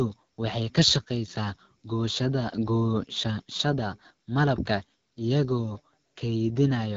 waxay ka shaqeysaa goosashada malabka iyagoo kaydinaya